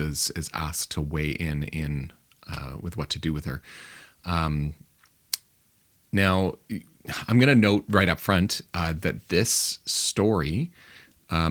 is asked to weigh in in uh, with what to do with her. Um, now, I'm going to note right up front uh, that this story, um,